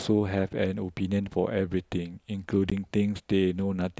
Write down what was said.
also have an opinion for everything including things they know nothing